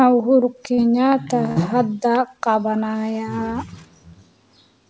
uhuru kenyatta hadda qabanayaa?